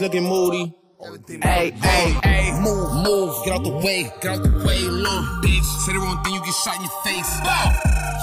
looking moody. Hey, hey, hey, move, move, get out the way, get out the way, long bitch. Say the wrong thing, you get shot in your face. Bow.